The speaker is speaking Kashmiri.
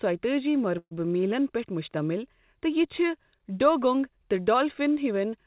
ژۄیِہ تٲجی مربع میٖلَن پٮ۪ٹھ مشتمل تہٕ یہِ چھِ ڈوگونگ تہٕ ڈالفِن ہیوٮ۪ن